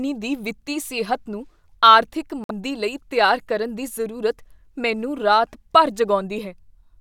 ਦੀ ਵਿੱਤੀ ਸਿਹਤ ਨੂੰ ਆਰਥਿਕ ਮੰਦੀ ਲਈ ਤਿਆਰ ਕਰਨ ਦੀ ਜ਼ਰੂਰਤ ਮੈਨੂੰ ਰਾਤ ਭਰ ਜਗਾਉਂਦੀ ਹੈ।